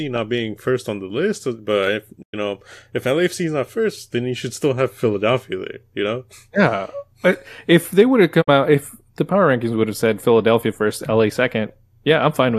not being first on the list, but if you know, if LAFC is not first, then you should still have Philadelphia there. You know? Yeah. if they would have come out, if the power rankings would have said Philadelphia first, LA second, yeah, I'm fine